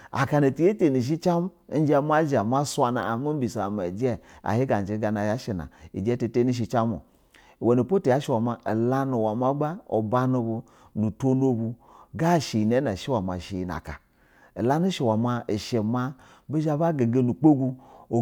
Akana tiyatanɛ shɛ cɛ mazha masuyana a mubu so an ajana ya shɛ na ɛjɛ ta tanɛ she cimu o wunipo tayashɛ wana ubanu bu nutono bu, kashɛ iyɛ na shɛ ya ka i lenɛ shɛ wama elogogo nu